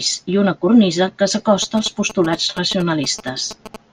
i una cornisa que s'acosta als postulats racionalistes.